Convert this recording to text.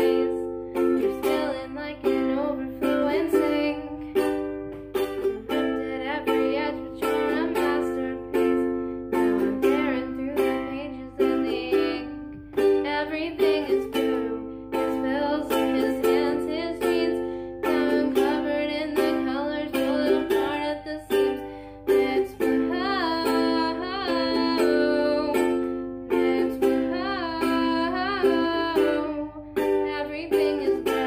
everything